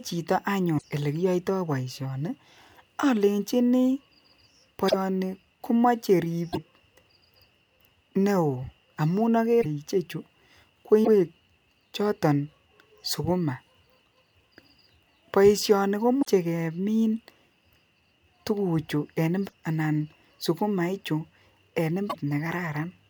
chito anyun olekiyoito boishoni olenjinii boishoni komoche ribet neo amun okere ichechu ko ingwek choton sukuma, boishoni komoche kemin tukuchu en anan sukuma ichu en nekararan